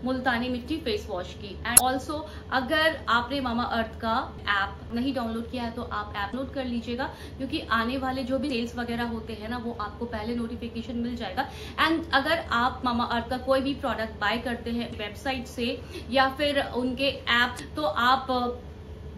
मुल्तानी mitti face wash की also अगर आपने मामा अर्थ का ऐप नहीं डाउनलोड किया है तो आप ऐप डाउनलोड कर लीजिएगा क्योंकि आने वाले जो भी सेल्स वगैरह होते हैं ना वो आपको पहले नोटिफिकेशन मिल जाएगा एंड अगर आप मामा अर्थ का कोई भी प्रोडक्ट बाय करते हैं वेबसाइट वेबसाइट से या फिर उनके ऐप तो आप